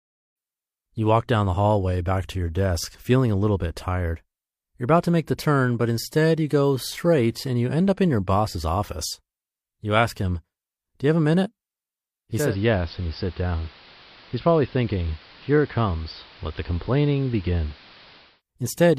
You walk down the hallway back to your desk, feeling a little bit tired. You're about to make the turn, but instead you go straight and you end up in your boss's office. You ask him, Do you have a minute? He says yes, and you sit down. He's probably thinking, Here it comes, let the complaining begin. Instead,